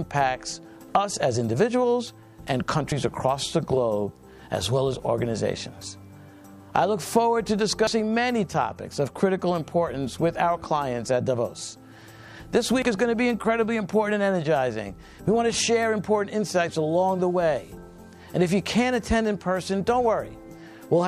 impacts us as individuals and countries across the globe, as well as organizations. I look forward to discussing many topics of critical importance with our clients at Davos. This week is going to be incredibly important and energizing. We want to share important insights along the way. And if you can't attend in person, don't worry. We'll